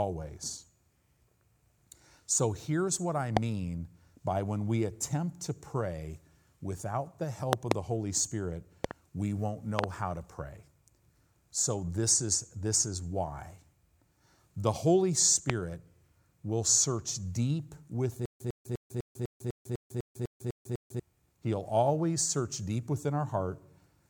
always. So here's what I mean by when we attempt to pray without the help of the Holy Spirit, we won't know how to pray. So this is this is why. The Holy Spirit will search deep within He'll always search deep within our heart,